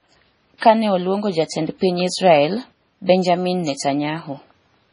kane oluongo Jatend Piny Israel, Benjamin Netanyahu